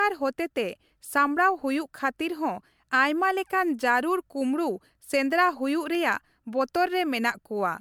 ᱦᱚᱛᱮᱛᱮ ᱥᱟᱢᱲᱟᱣ ᱦᱩᱭᱩᱜ ᱠᱷᱟᱹᱛᱤᱨ ᱦᱚᱸ ᱟᱭᱢᱟ ᱞᱮᱠᱟᱱ ᱡᱟᱹᱨᱩᱲ ᱠᱩᱢᱲᱩ ᱥᱮᱸᱫᱽᱨᱟ ᱦᱩᱭᱩᱜ ᱨᱮᱭᱟᱜ ᱵᱚᱛᱚᱨ ᱨᱮ ᱢᱮᱱᱟᱜ ᱠᱚᱣᱟ ᱾